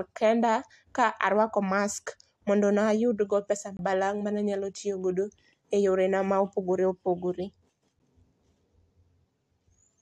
kenda ka arwako mask mondo ne ayud go pesa balang mane anyalo tiyo godo eyorena ma opogore opogore